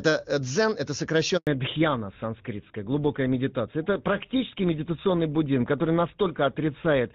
Это э, дзен, это сокращенная дхьяна санскритская, глубокая медитация. Это практически медитационный буддин, который настолько отрицает